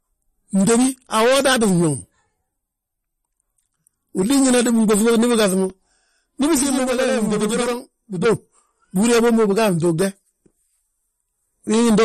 fntébi awootaa tti fuuŋ, udin ñína biɓóŧi bogi ndi bigaŧ mo; Ndi bisiimu bileef fntébi doroŋ bitow bihúri yaa bombogi biga a fntuugde. Wee ntoo